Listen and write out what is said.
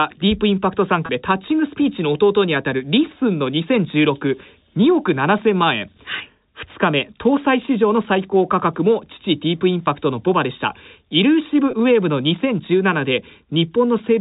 ディープインパクト3区でタッチングスピーチの弟にあたるリッスンの20162億7000万円、はい、2日目搭載市場の最高価格も父ディープインパクトのボバでしたイルーシブウェーブの2017で日本のセー